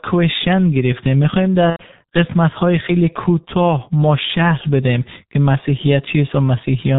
Question گرفته میخوایم در قسمت های خیلی کوتاه ما شهر بدیم که مسیحیت چیست و مسیحیان